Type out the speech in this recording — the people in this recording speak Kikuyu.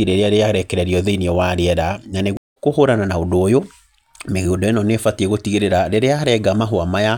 rĩrĩa rĩarekererio thĩiniĩ wa rĩera. Na nĩguo kũhũrana na ũndũ ũyũ, mĩgũnda ĩno nĩ ĩbatiĩ gũtigĩrĩra, rĩrĩa yarenga mahũa maya,